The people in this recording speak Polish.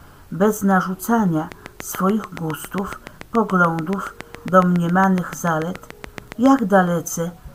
bez narzucania swoich gustów, poglądów, domniemanych zalet, jak dalece